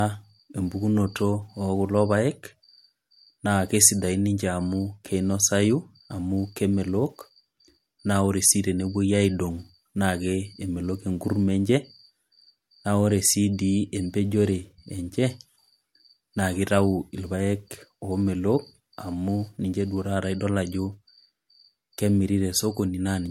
empukunoto e kulo paek, naa kesidain ninche amu keinosayu amu kemelook, naa ore sii tenewuoi aidong' naa kemelok enkurma enye, naa ore sii dei empejore enye, naa keitayu ilpaek oomelook amu ninche naa duo idol ajo kemiri te sokoni naa